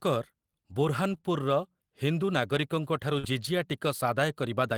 କାକର୍ ବୁରହାନପୁର୍‌ର ହିନ୍ଦୁ ନାଗରିକଙ୍କଠାରୁ ଜିଜିୟା ଟିକସ ଆଦାୟ କରିବା